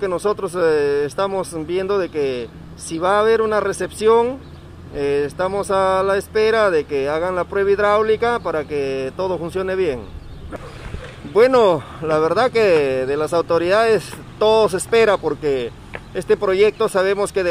que nosotros eh, estamos viendo de que si va a haber una recepción, eh, estamos a la espera de que hagan la prueba hidráulica para que todo funcione bien. Bueno, la verdad que de las autoridades todo se espera porque este proyecto sabemos que